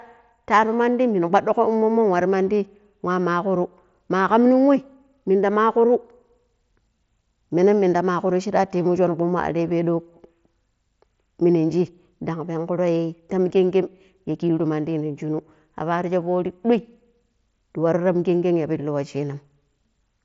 ta atu mandi muni kwadugo imomoi wari mandi wa makuru ma kam ni wai madi makuru menan munda maƙuru shira ti yi mu shon kommo are peɗau minin shee dan pengroi temgenge ya kiru mandi nin shunu aparo sha fori duai di waru temgengem ya pilu washina